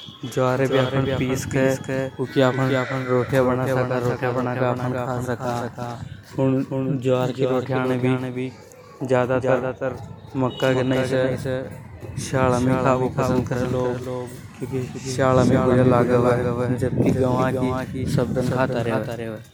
रेवे ज्वार ये भी आपन पिस के यूकी आपने रोटियां बना सका। रोटियां बना के आप न खा सका उन ज्वार की रोटियां ने भी श्याला में ज्यादा खावे मक्का के नई से श्याला में खानों पसंद करे लोग भाग जबकि गवा की सब दन खावे।